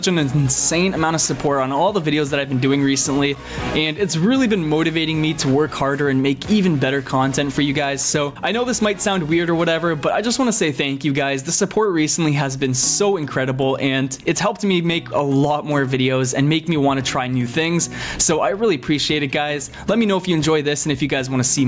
an insane amount of support on all the videos that I've been doing recently and it's really been motivating me to work harder and make even better content for you guys. So I know this might sound weird or whatever, but I just want to say thank you guys. The support recently has been so incredible, and it's helped me make a lot more videos and make me want to try new things. So I really appreciate it, guys. Let me know if you enjoy this and if you guys want to see